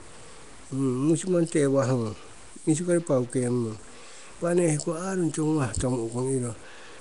musimang tewah ngung, misi kori pau kem mong. Impa nne hoiko arung tiwo gawah tomu'u kong iro,